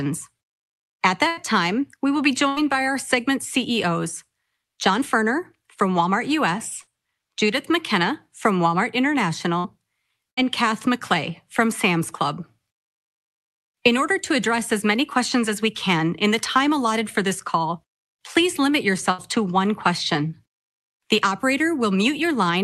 At that time, we will be joined by our segment CEOs, John Furner from Walmart US, Judith McKenna from Walmart International, and Kath McLay from Sam's Club. In order to address as many questions as we can in the time allotted for this call, please limit yourself to one question. The operator will mute your line